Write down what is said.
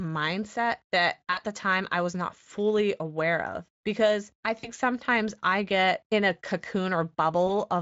mindset that at the time I was not fully aware of. Because I think sometimes I get in a cocoon or bubble of